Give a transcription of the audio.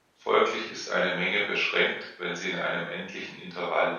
Folglich ist eine Menge beschränkt, wenn sie in einem endlichen Intervall